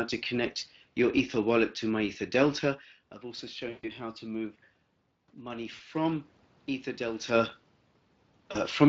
to connect your Ether wallet to my Ether Delta. I've also shown how to move money from Ether Delta from